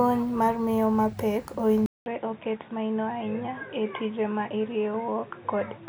mar miyo ma pek owinjore oket maino ahinya e tije ma iriewruok kod